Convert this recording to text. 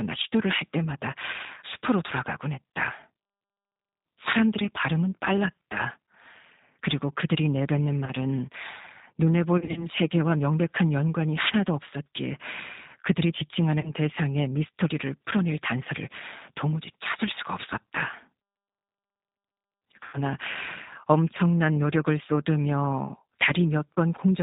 그러나 시도를 할 때마다 숲으로 돌아가곤 했다. 사람들의 발음은 빨랐다. 그리고 그들이 내뱉는 말은 눈에 보이는 세계와 명백한 연관이 하나도 없었기에 그들이 지칭하는 대상의 미스터리를 풀어낼 단서를 도무지 찾을 수가 없었다. 그러나 엄청난 노력을 쏟으며 다리 몇 번 공전할